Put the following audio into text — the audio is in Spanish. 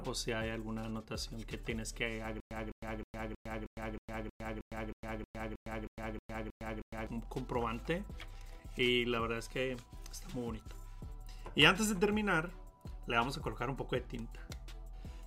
o si hay alguna anotación que tienes que agregar un comprobante y la verdad es que está muy bonito. Y antes de terminar, le vamos a colocar un poco de tinta.